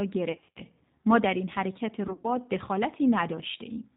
گرفته ما در این حرکت ربات دخالتی نداشته ایم